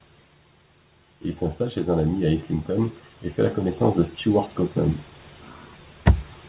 Il s'installe chez un ami à Islington et fait la connaissance de Stewart Copeland.